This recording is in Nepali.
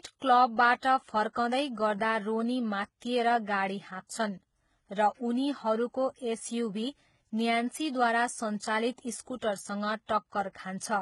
नाइटक्लबबाट फर्कँदै गर्दा रोनी मात्तिएर गाडी हाँक्छन् र उनीहरूको एसयुभी न्यान्सीद्वारा सञ्चालित स्कुटरसँग टक्कर खान्छ।